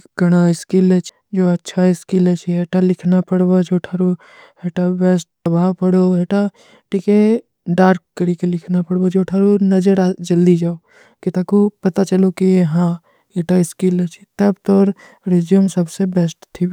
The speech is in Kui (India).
ଗନା ସ୍କିଲ ଜୋ ଅଛା ସ୍କିଲ ଆଛୀ, ଏତା ଲିଖନା ପଢାଵ ଜ ତର ଔର ତପେ ବେସ୍ତ ପଢାଵାଵ କି ଲିଖନା ପଢıଵାଵୀ ହୈ ତବ ତୋର ରିଜିଯୋଂ ସବସେ ବେସ୍ଟ ଥୀ